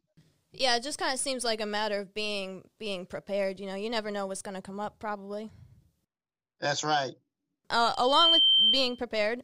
Yeah, it just kind of seems like a matter of being being prepared. You know, you never know what's going to come up, probably. That's right. Uh, along with being prepared,